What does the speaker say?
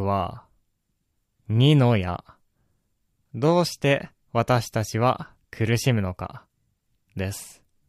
は、二のや、どうして私たちは苦しむのかです。